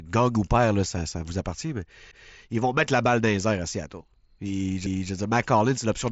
gang ou père, ça, vous appartient, mais ils vont mettre la balle dans les airs à Seattle. Puis je dis, Mac c'est l'option